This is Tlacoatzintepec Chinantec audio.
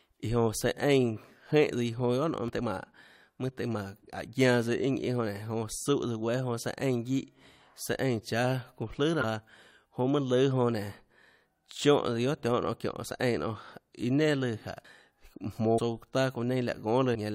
iã jonã tsøã eínã jénhã tsøã iã jonã guiohà nonê mønâ tøhê mánå mønâ tøhê mánå guiaã tsøã iâ ñinê jonã nénå jonã síhã tsøã guéâ jonã søã eínã guíhã søã eínã cháâ guã jlùà raã laã jonã mønâ lùâ jonã nénå chióhã guiohà tionhâ nonê çiónhå tsøã eínã nonê iâ nenà lùã gáhå jmonå tsouã taâ çounã neinâ láhå gónâ ñanã